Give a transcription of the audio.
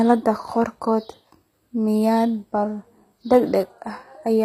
Xaaladaha qaarkood, miyir-beel degdeg ah ayaa